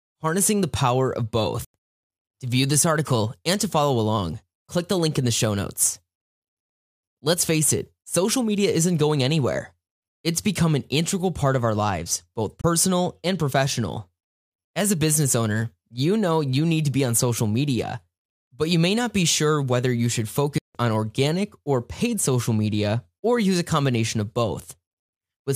harnessing the power of both. To view this article and to follow along, click the link in the show notes. Let's face it, social media isn't going anywhere. It's become an integral part of our lives, both personal and professional. As a business owner, you know you need to be on social media, but you may not be sure whether you should focus on organic or paid social media or use a combination of both. With